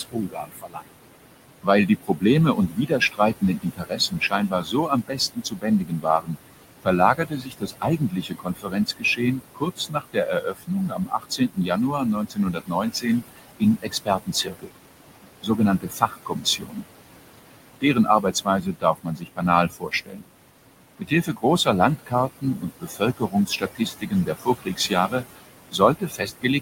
Ungarn verlangen. Weil die Probleme und widerstreitenden Interessen scheinbar so am besten zu bändigen waren, verlagerte sich das eigentliche Konferenzgeschehen kurz nach der Eröffnung am 18. Januar 1919 in Expertenzirkel, sogenannte Fachkommissionen. Deren Arbeitsweise darf man sich banal vorstellen. Mithilfe großer Landkarten und Bevölkerungsstatistiken der Vorkriegsjahre sollte festgelegt